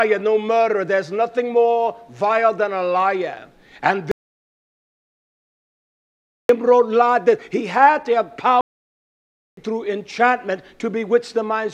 no murderer. There's nothing more vile than a liar. And Nimrod lied. He had to have power through enchantment to bewitch the minds